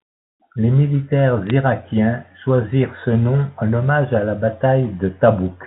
Les militaires irakiens choisirent ce nom en hommage à la bataille de Tabuk.